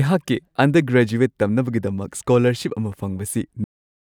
ꯑꯩꯍꯥꯛꯛꯤ undergraduate ꯇꯝꯅꯕꯒꯤꯗꯃꯛ scholarship ꯑꯃ ꯐꯪꯕꯁꯤ